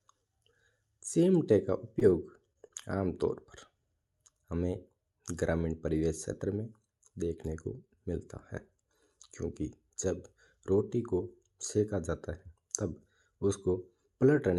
चिमटा रो उपयोग हमा ग्रामीण क्षेत्र में देखणा को मिलता है। जब्ब रोटी को सका जाता है तब्ब उसको पलटना